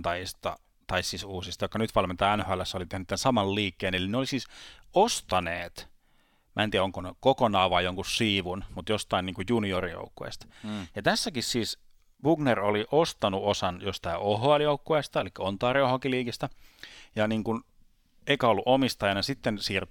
valmentajista, tai siis uusista, jotka nyt valmentaa NHL, oli tehnyt tämän saman liikkeen, eli ne oli siis ostaneet mä en tiedä onko ne kokonaan vai jonkun siivun, mutta jostain niin juniorijoukkueesta. Mm. Ja tässäkin siis Bugner oli ostanut osan jostain OHL-joukkueesta, eli Ontario Hockey Leagueista, ja niin kuin eka ollut omistajana, sitten siirtynyt